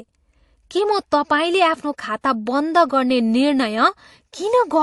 के म तपाईँले आफ्नो खाता बन्द गर्ने निर्णय किन